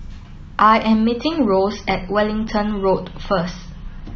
I am meeting Rose at Wellington Road first